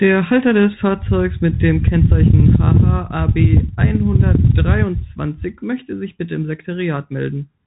Der Halter des Fahrzeugs mit dem Kennzeichen HH-AB-einhundertdreiundzwanzig möchte sich bitte im Sekretariat melden.